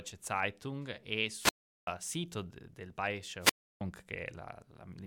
Zeitung e sito del Bayerischer Rundfunk, che è la, la,